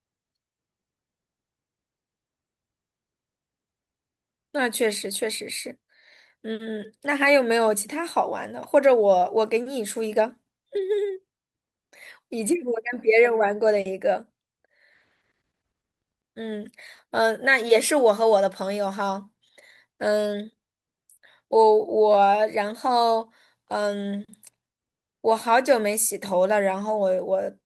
那确实确实是。嗯，嗯，那还有没有其他好玩的？或者我我给你出一个，以前我跟别人玩过的一个，嗯嗯、呃那也是我和我的朋友哈，嗯，我我然后嗯，我好久没洗头了，然后我我